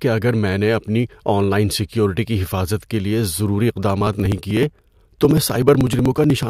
کہ اگر میں نے اپنی آن لائن سیکیورٹی کی حفاظت کے لیے ضروری اقدامات نہیں کیے تو میں سائبر مجرموں کا نشانہ